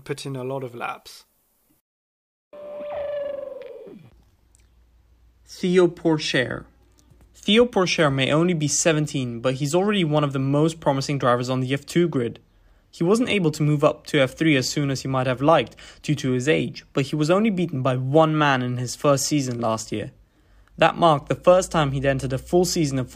put in a lot of laps. Theo Pourchaire. Theo Pourchaire may only be 17, but he's already one of the most promising drivers on the F2 grid. He wasn't able to move up to F3 as soon as he might have liked due to his age, but he was only beaten by one man in his first season last year. That marked the first time he'd entered a full season of